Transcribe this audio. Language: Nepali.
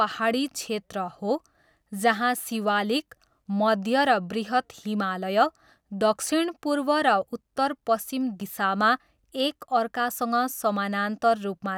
पाहाडी क्षेत्र हो जहाँ शिवालिक, मध्य र बृहत् हिमालय दक्षिणपूर्व र उत्तरपश्चिम दिशामा एकअर्कासँग समानान्तर रूपमा